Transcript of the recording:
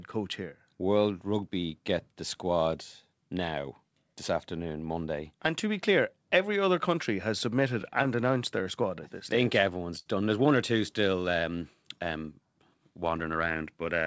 coach here. World Rugby get the squad now this afternoon, Monday. And to be clear, every other country has submitted and announced their squad at this. I think everyone's done. There's one or two still um, um, wandering around, but